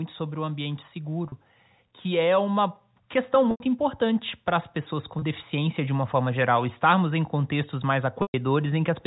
sobre o ambiente seguro, que é uma questão muito importante para as pessoas com deficiência de uma forma geral, estarmos em contextos mais acolhedores em que as